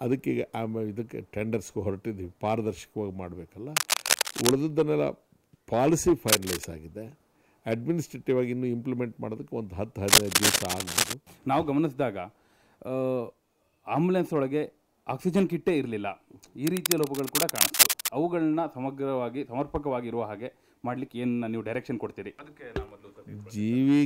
ಅದಕ್ಕೀಗ ಆ್ಯಂಬ ಇದಕ್ಕೆ ಟೆಂಡರ್ಸ್ಗೆ ಹೊರಟಿದ್ದೀವಿ ಪಾರದರ್ಶಕವಾಗಿ ಮಾಡಬೇಕಲ್ಲ ಉಳಿದದ್ದನ್ನೆಲ್ಲ ಪಾಲಿಸಿ ಫೈನಲೈಸ್ ಆಗಿದೆ ಅಡ್ಮಿನಿಸ್ಟ್ರೇಟಿವ್ ಆಗಿ ಇನ್ನೂ ಇಂಪ್ಲಿಮೆಂಟ್ ಮಾಡೋದಕ್ಕೆ ಒಂದು ಹತ್ತು ಹದಿನೈದು ದಿವಸ ಆಗ್ಬೋದು ನಾವು ಗಮನಿಸಿದಾಗ ಆಂಬುಲೆನ್ಸ್ ಒಳಗೆ ಆಕ್ಸಿಜನ್ ಕಿಟ್ಟೇ ಇರಲಿಲ್ಲ ಈ ರೀತಿಯ ಲೋಪಗಳು ಕೂಡ ಕಾಣಿಸ್ತು ಅವುಗಳನ್ನ ಸಮಗ್ರವಾಗಿ ಸಮರ್ಪಕವಾಗಿರುವ ಹಾಗೆ ಮಾಡಲಿಕ್ಕೆ ಏನು ನೀವು ಡೈರೆಕ್ಷನ್ ಕೊಡ್ತೀರಿ ಜಿ ವಿ